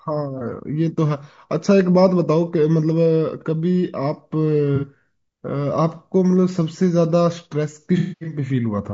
हाँ ये तो है अच्छा एक बात बताओ कि मतलब अ, कभी आप अ, आपको मतलब सबसे ज्यादा स्ट्रेस किस टाइम पे फील हुआ था